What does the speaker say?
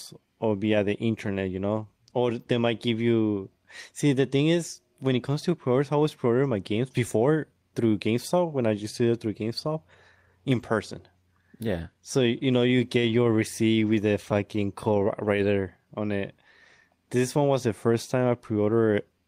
or via the internet, you know? Or they might give you. See, the thing is, when it comes to pre-orders, I always pre-order my games before through GameStop when I used to do it through GameStop in person. Yeah. So you know you get your receipt with a fucking code right there on it. This one was the first time I pre-ordered